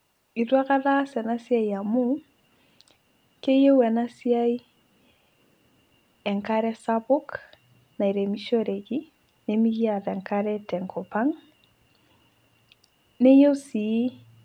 eitu aikata aas ena siai amu, keyieu ena siai enkare sapuk nairemishireki. nimikiata enkare sapuk te nkop ang'.neyieu sii